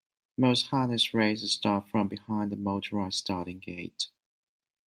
Most harness races start from behind a motorized starting gate.